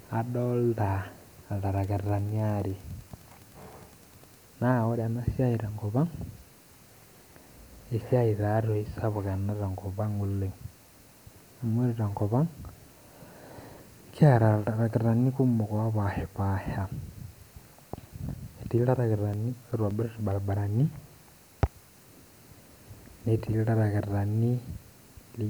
adolta iltarakitani aare na ore enasiai tenkop esiai na sapuk ena tenkop aang oleng ore tenkopang kiata ltarakitani kumok opashipaasha aitobir irbaribarani etii ltarakitani